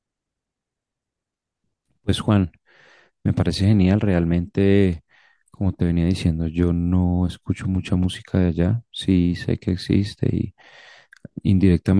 Pues Juan, Me parece genial, realmente, como te venía diciendo, yo no escucho mucha música de allá, sí sé que existe y indirectamente